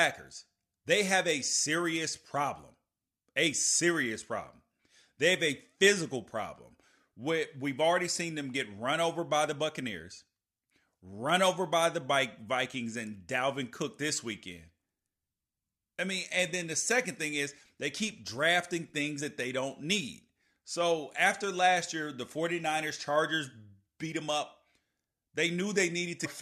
Packers, they have a serious problem. A serious problem. They have a physical problem. We've already seen them get run over by the Buccaneers, run over by the Vikings and Dalvin Cook this weekend. I mean, and then the second thing is they keep drafting things that they don't need. So after last year, the 49ers, Chargers beat them up they knew they needed to